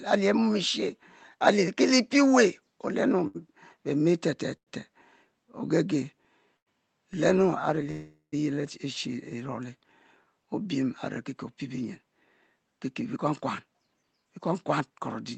a'lie mom eshe, alie ki li pi we ke olenu be’ meh te te te, ogege, lenu liyel a're eshe e'ruole, opie a're ke ke ofie benyen keke bekuankuan, be'kuankuan coro